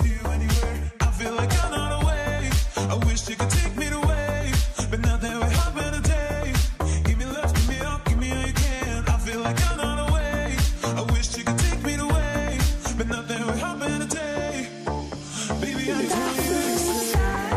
you anywhere. I feel like I'm not I wish you could take me away, but now give me love, give me all, give me all you can. I feel like I'm not I wish you could take me away, but baby, I